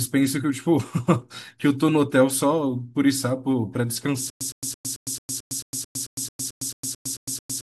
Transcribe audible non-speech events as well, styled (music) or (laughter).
pensam que eu, tipo, (laughs) que eu tô no hotel só por sapo para descansar